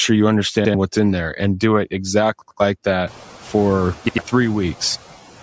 sure you understand what's in there and do it exactly like that for yeah. three weeks.